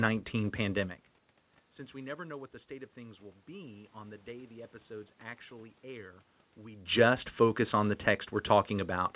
19 pandemic. Since we never know what the state of things will be on the day the episodes actually air, we just focus on the text we're talking about.